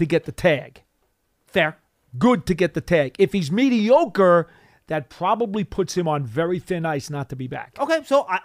to get the tag. Fair. Good to get the tag. If he's mediocre, that probably puts him on very thin ice not to be back. Okay, so I,